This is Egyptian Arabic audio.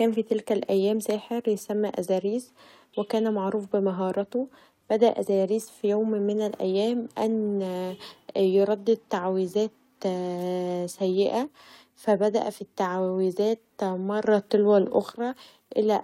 كان في تلك الايام ساحر يسمي ازاريس و كان معروف بمهاراته بدأ ازاريس في يوم من الايام ان يردد تعويذات سيئه فبدا في التعويذات مره تلو الاخره